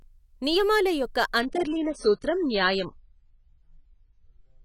నియమాల యొక్క అంతర్లీన సూత్రం న్యాయం.